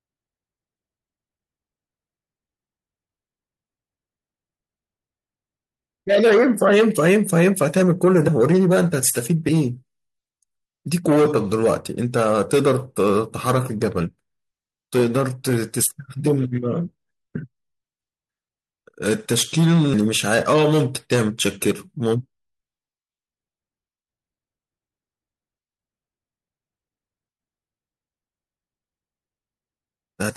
لا لا ينفع ينفع ينفع ينفع تعمل كل ده وريني بقى انت هتستفيد بايه دي قوتك دلوقتي انت تقدر ت- تحرك الجبل تقدر ت- تستخدم التشكيل يعني مش عا... اه ممكن تعمل تشكيل ممكن